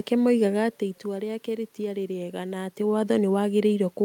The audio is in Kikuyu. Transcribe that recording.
ake moigaga atĩ itua rĩake rĩtiarĩ rĩega na atĩ watho nĩ wagĩrĩirũo